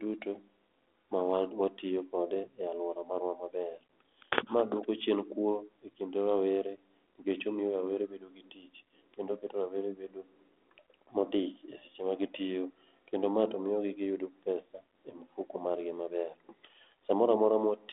duto ma watiyo kode e aluora marwa maber. Ma duoko chien kuo kendo omiyo rawere bedo gi tich kendo keto gi modich esama gitiyo. Kendo ma to miyogi giyudo pesa e mifuko margi maber samoro amora ma